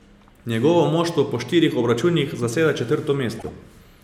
Njegovo moštvo po štirih obračunih zaseda četrto mesto.